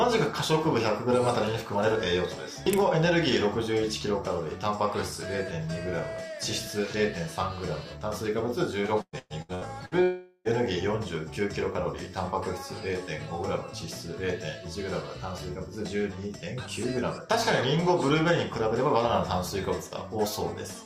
同じく可食部 100g あたりに含まれる栄養素です。りんごエネルギー 61kcal、タンパク質 0.2g、脂質 0.3g、炭水化物 16.2g、ブルエネルギー 49kcal、タンパク質 0.5g、脂質 0.1g、炭水化物 12.9g。確かにリンゴ、ブルーベリーに比べればバナナの炭水化物が多そうです。